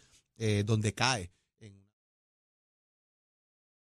eh, donde cae en una de esas batallas duras contra lo que es